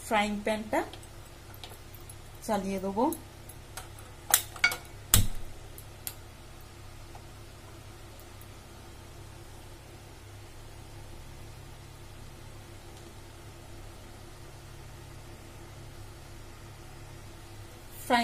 frying প্যানটা চালিয়ে দেবো ফ্রাইং